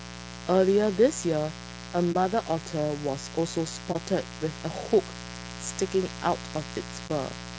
earlier this year a mother otter was also spotted with a hook sticking out of its fur